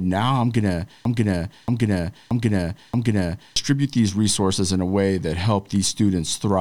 now I'm gonna distribute these resources in a way that help these students